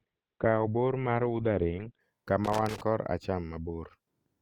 kaw bor mar wuthering kama wan kor acham mabor